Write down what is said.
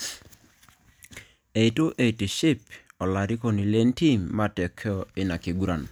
Itu itiship olarikoni le ntiim matokeo ina kiguran